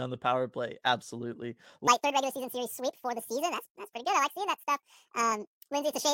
on the power play. Absolutely. Light third regular season series sweep for the season. That's that's pretty good. I like seeing that stuff. Um, Lindsay, it's a shame